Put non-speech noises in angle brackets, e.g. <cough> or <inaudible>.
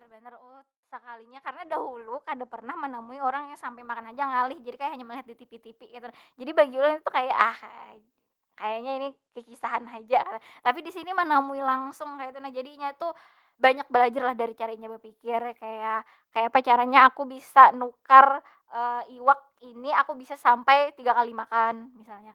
banar, <hesitation> sakalinya. Karena dahulu kada pernah menamui urang yang sampai makan haja ngalih. jadi kaya hanyar malihat di tipi- tipi kaytu nah. jadi bagi ulun itu kaya <hesitation> kayanya ini kikisahan haja nah. Tapi di sini manamui langsung, kaytu nah. Jadi inya tu banyak balajar lah dari cara inya bapikir. Kaya, kayapa caranya aku bisa nukar <hesitation> iwak ini aku bisa sampai tiga kali makan, misalnya